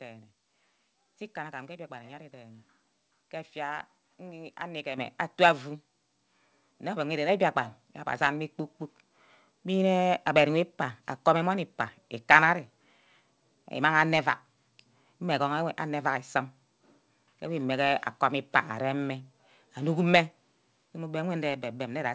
ikannaga uye ari deene, ke effia anor igemeh atu afu nne oven wi irene mbiakpan asan mme kpor kpor, yene agbe uwi ikpa acome emon ikpa ikanna ari, imang anor evek mme egonhe, enevek isim ke wu imegge akom ikpa areme, anuk mme, mme ugbem nwe ndebe-bem